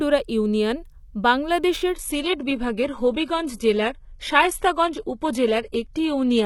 Union বাংলাদেশের সিলেট বিভাগের হবিগঞ্জ জেলার শায়েস্তাগঞ্জ উপজেলার একটি ইউনিয়ন।